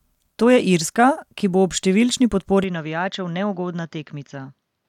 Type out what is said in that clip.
To je Irska, ki bo ob številčni podpori navijačev neugodna tekmica.